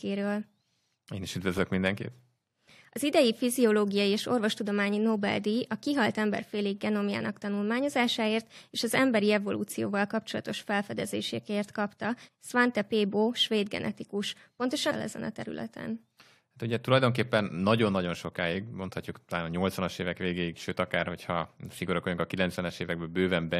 Én is üdvözlök mindenkit. Az idei fiziológiai és orvostudományi Nobel-díj a kihalt emberfélék genomjának tanulmányozásáért és az emberi evolúcióval kapcsolatos felfedezésekért kapta Svante Pébo, svéd genetikus. Pontosan el ezen a területen? Hát ugye tulajdonképpen nagyon-nagyon sokáig, mondhatjuk talán a 80-as évek végéig, sőt akár, hogyha szigorúak vagyunk a 90-es évekből bőven